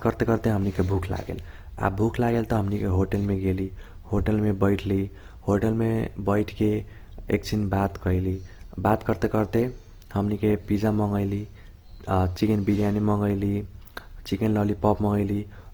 करते करते हमनीके भूक लागगेल । आब भूक लगगेल त हमनीके होटलमे गेली होटलमे बैठली होटलमे बैठके एकछिन बात कैली। बात करते करते हमनीके पिज्जा मगईली चिकेन बीर्यानी मगईली, चिकेन ललिपोप मगईली